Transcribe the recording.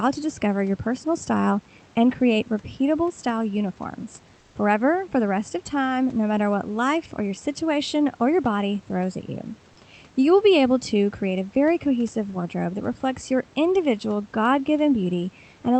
to discover your personal style and create repeatable style uniforms forever for the rest of time, no matter what life or your situation or your body throws at you. You will be able to create a very cohesive wardrobe that reflects your individual God given beauty and